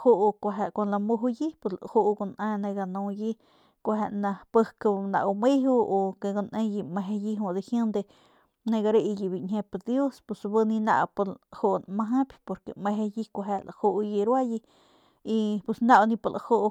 kuajau lamujuye laju gune ganuye kueje pik nau meju u ke guneye mejeyi jut lajinde ne gariye biu ñjiep dius bi ninau laju nmajayp purke mejeyi lajuye ruaye y pus nau nip laju